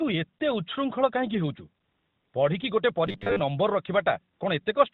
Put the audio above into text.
ତୁ ଏତେ ଉଚ୍ଛୃଙ୍ଖଳ କାହିଁକି ହେଉଛୁ? ପଢ଼ିକି ଗୋଟେ ପରୀକ୍ଷାରେ ନମ୍ବର ରଖିବାଟା କ'ଣ ଏତେ କଷ୍ଟ?